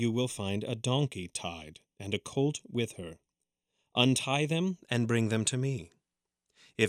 will find a donkey tied, and a colt with her. Untie them and bring them to me. If